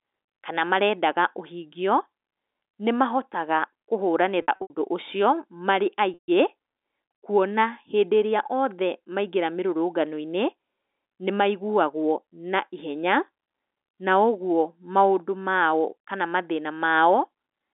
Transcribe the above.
kana marendaga ũhingio, nĩ mahotaga kũhũranĩra ũndũ ũcio marĩ aingĩ, kuona hĩndĩ ĩrĩa othe maingĩra mĩrũrũngano-inĩ, nĩ maiguagwo na ihenya, na ũguo maũndũ mao kana mathĩna mao